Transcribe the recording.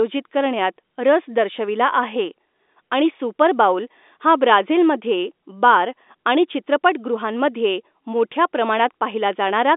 आयोजित करण्यात रस दर्शविला आहे आणि सुपर बाऊल हा ब्राझीलमध्ये बार आणि चित्रपटगृहांमध्ये मोठ्या प्रमाणात पाहिला जाणारा